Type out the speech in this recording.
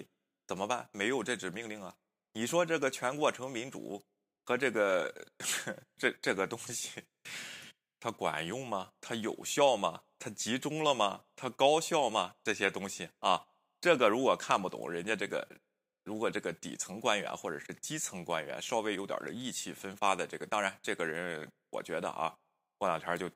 怎么办？没有这纸命令啊！你说这个全过程民主和这个 这这个东西，它管用吗？它有效吗？他集中了吗？他高效吗？这些东西啊，这个如果看不懂，人家这个，如果这个底层官员或者是基层官员稍微有点的意气风发的，这个当然这个人，我觉得啊，过两天就